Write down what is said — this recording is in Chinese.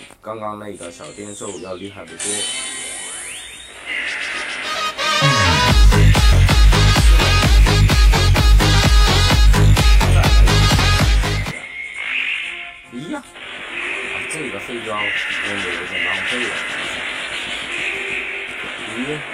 刚刚那个小电兽要厉害的多。咦呀，啊，这个飞镖扔的有点浪费了，是不是？咦，